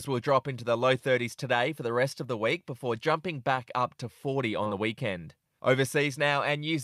will drop into the low 30s today for the rest of the week before jumping back up to 40 on the weekend. Overseas now, and New